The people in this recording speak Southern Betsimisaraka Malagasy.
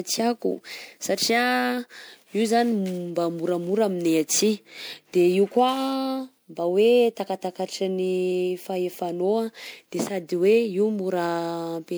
tsy haiko satria io zany no mba moramora aminay aty, de io koa anh mba hoe takatakatry ny fahefanao anh de sady hoe io mora